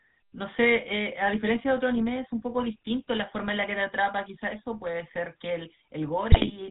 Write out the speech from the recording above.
no sé, eh, a diferencia de otro anime es un poco distinto la forma en la que te atrapa. Quizá eso puede ser que el, el gore y,